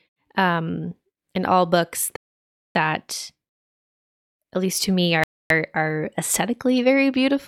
um, and all books that at least to me, are are aesthetically very beautiful,